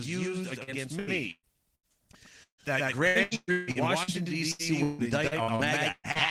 was used against me. That grand jury in Washington, D.C. would indict a MAGA hat